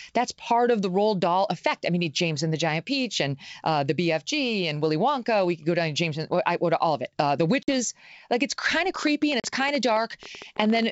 That's part of the Roald Dahl effect. I mean, James and the Giant Peach and uh, the BFG and Willy Wonka we could go down to Jameson, uh, I, to all of it. Uh, the witches, like it's kind of creepy and kind of dark. And then